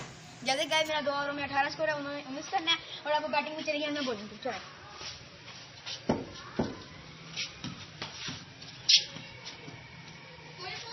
जल्दी गाय मेरा दो ओवर में 18 स्कोर है उन्होंने उन्नीस करना है और आपको बैटिंग में चलिए हमें बोलेंगे